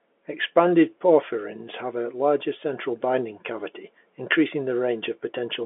Expanded porphyrins have a larger central binding cavity, increasing the range of potential